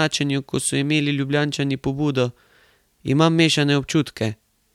izenačenju, ko so imeli Ljubljančani pobudo: "Imam mešane občutke.